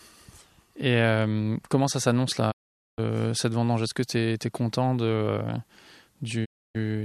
Et euh, comment ça s'annonce là, euh, vendange Est-ce que tu es, content du,